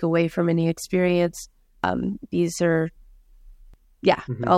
away from any experience. Um, these are yeah, mm-hmm. I'll